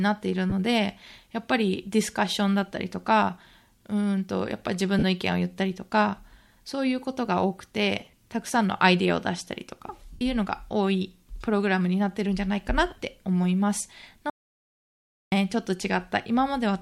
なっているのでやっぱりディスカッションだったりとかうんとやっぱり自分の意見を言ったりとかそういうことが多くてたくさんのアイデアを出したりとかっいうのが多いプログラムになってるんじゃないかなって思いますなねちょっと違った今まで